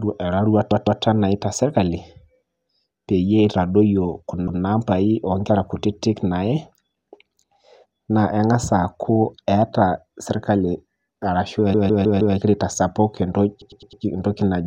eroruata naaita serkali peyie eitadoyio kunaambai oonkera kutitik naaye, naa eng'as aaku eeta serkali arashu egira aitasapuk entoki